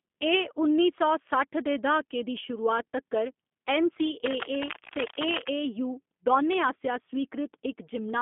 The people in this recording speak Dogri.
एह्‌‌ उन्नी सौ सट्ठ दे द्हाके दी शुरुआत तक्कर ऐन्न.सी.ए.ए. ते ए.ए.यू. दौनें आसेआ स्वीकृत इक